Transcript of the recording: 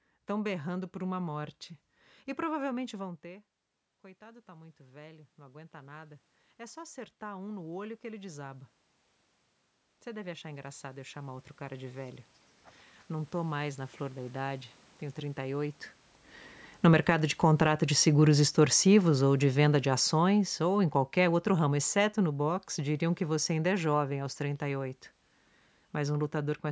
Estão berrando por uma morte. E provavelmente vão ter. Coitado tá muito velho, não aguenta nada. É só acertar um no olho que ele desaba. Você deve achar engraçado eu chamar outro cara de velho. Não tô mais na flor da idade, tenho 38 no mercado de contrato de seguros extorsivos ou de venda de ações ou em qualquer outro ramo, exceto no boxe, diriam que você ainda é jovem aos 38. Mas um lutador com